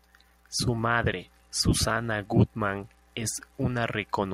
Su madre, Susana Gutman, es una reconocida